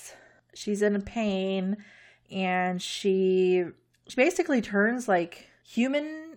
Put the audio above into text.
she's in pain and she she basically turns like